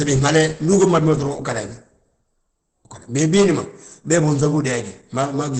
biin hali he ndu ugób mo a bi ma doroŋ aa ggada a bi. Mee biindi ma beebi unŧagi udaadi, mma bgi